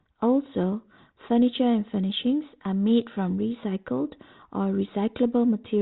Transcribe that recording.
also furniture and furnishings are made from recycled or recyclable